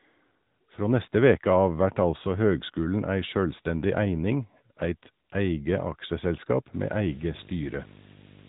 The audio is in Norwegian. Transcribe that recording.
Frå neste veke av vert altså høgskulen ei sjølvstendig eining , eit eige aksjeselskap med eige styre.